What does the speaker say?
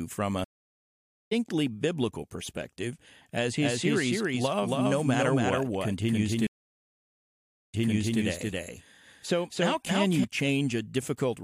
from a distinctly biblical perspective as his series, Love No Matter What, continues today. So, how can you change a difficult